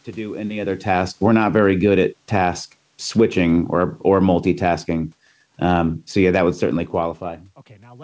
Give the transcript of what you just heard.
to do any other task. We're not very good at task switching or or multitasking. Um, so yeah, that would certainly qualify. Okay, now